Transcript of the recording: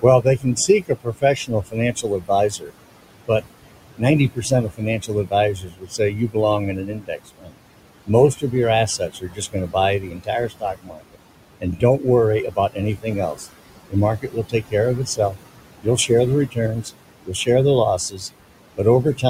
Well, they can seek a professional financial advisor but 90% of financial advisors would say you belong in an index fund. Most of your assets are just going to buy the entire stock market and don't worry about anything else. The market will take care of itself. You'll share the returns, you'll share the losses, but over